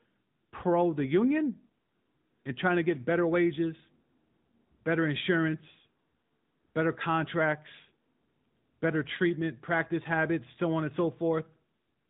pro the union and trying to get better wages, better insurance, better contracts, better treatment, practice habits, so on and so forth.